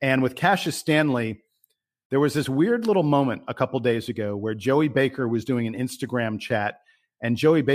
And with Cassius Stanley, there was this weird little moment a couple days ago where Joey Baker was doing an Instagram chat, and Joey